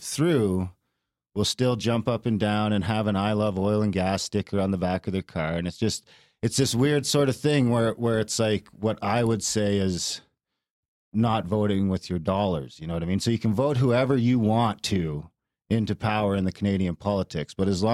through will still jump up and down and have an I love oil and gas sticker on the back of their car. And it's just it's this weird sort of thing where where it's like what I would say is not voting with your dollars. You know what I mean? So you can vote whoever you want to into power in the Canadian politics. But as long